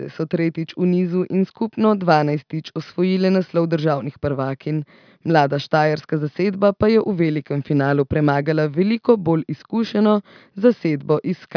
so tretjič v nizu in skupno dvanajstič osvojile naslov državnih prvakinj, mlada štajerska zasedba pa je v velikem finalu premagala veliko bolj izkušeno zasedbo iz